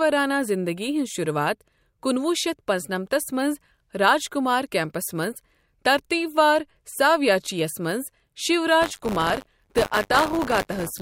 پیشورانہٕ زِندگی ہنز شروعات کُنہٕ وُہ شتھ پانٛژنمتس منٛز راجکمار کیمپَس منٛز، ترتیٖبوار 'ساویاسچی' یَس منٛز شیوراج کمار تہٕ 'آتا ہدوگاتا'ہس